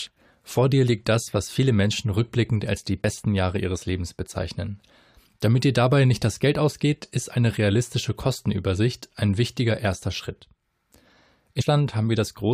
Vor dir liegt das, was viele Menschen rückblickend als die besten Jahre ihres Lebens bezeichnen. Damit dir dabei nicht das Geld ausgeht, ist eine realistische Kostenübersicht ein wichtiger erster Schritt. In Deutschland haben wir das